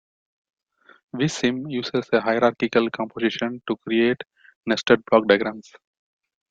VisSim uses a hierarchical composition to create nested block diagrams.